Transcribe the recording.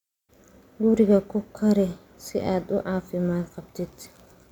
Guriga ku kari si aad u caafimaad qabtid.